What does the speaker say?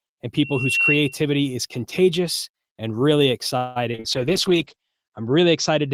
and people whose creativity is contagious and really exciting. So, this week, I'm really excited